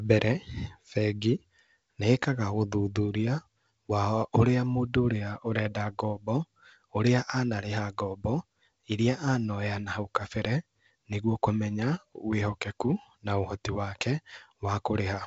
Wambere bengi nĩ ĩkaga ũthuthuria wao ũrĩa mũndũ ũrĩa ũrenda ngombo, ũrĩa anarĩha ngombo, irĩa anoya na hau kabere, nĩguo kũmenya wĩhokeku na ũhoti wake wa kũrĩha.